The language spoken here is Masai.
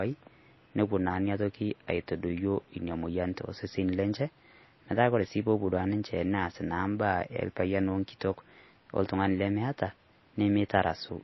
nopoo naa enia ntoki atodooyo enia moyian to osesen lenchee. Meetai kore sii po opo duake ninchee neas naa baaya elpayian o nkitok o ltung'ani lemeeta nemeitarasu